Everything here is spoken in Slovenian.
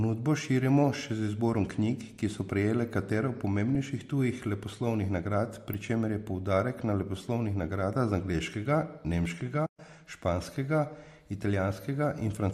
Ponudbo širimo še z izborom knjig, ki so prejele katero pomembnejših tujih leposlovnih nagrad, pri čemer je poudarek na leposlovnih nagradah z angleškega, nemškega, španskega, italijanskega in